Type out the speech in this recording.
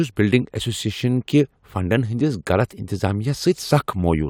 چھُس building association کہ فنڈن ہنٛدس غلط انتظامہس سۭتۍ سکھ مایوس۔